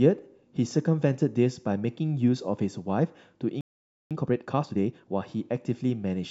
yet he circumvented this by making use of his wife to incorporate Cars Today while he actively managed